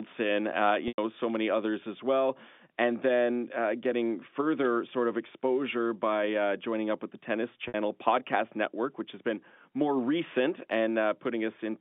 Donaldson, uh, you know, so many others as well and then uh, getting further sort of exposure by uh, joining up with the Tennis Channel Podcast Network, which has been more recent and uh, putting us into